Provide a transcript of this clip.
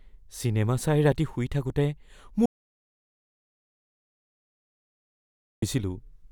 Cinema চাই ৰাতি শুই থাকোঁতে মোৰ কৰিছিলোঁ।